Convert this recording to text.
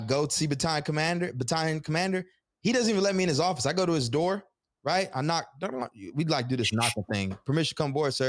go to see battalion commander, battalion commander. He doesn't even let me in his office. I go to his door, right? I knock. We'd like do this knocking thing. Permission to come aboard, sir.